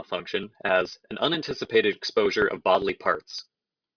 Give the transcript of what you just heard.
malfunction" as "an unanticipated exposure of bodily parts".